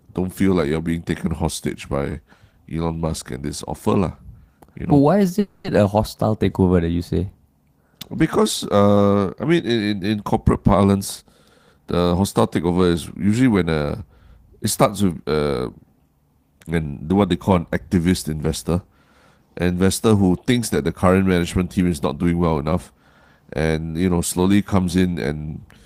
don't feel like you're being taken hostage by Elon Musk and this offer, lah. You know? But why is it a hostile takeover that you say? Because uh, I mean, in, in, in corporate parlance, the hostile takeover is usually when a it starts with uh, and what they call an activist investor, an investor who thinks that the current management team is not doing well enough, and you know slowly comes in and